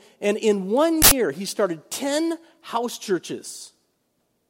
and in one year, he started 10 house churches.